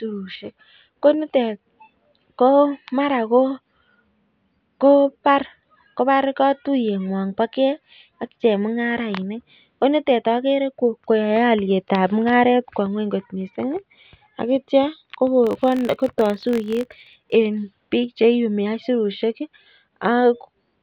surushek ko tos bar katywet ngok ak